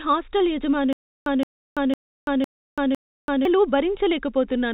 Hostel యజమానులు ధరలు భరించలేకపోతున్నాను.